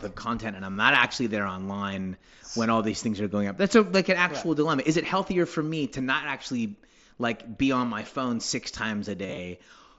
of content and I'm not actually there online when all these things are going up. That's a, like an actual yeah. dilemma. Is it healthier for me to not actually like be on my phone 6 times a day